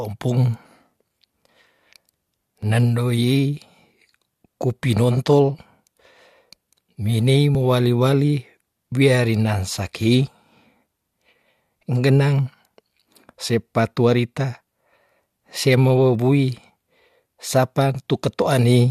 empung nandoii kopinontol meinei mowaliwali biarina sakei nggenang sepatua rita semobobui sapang tu ketoaani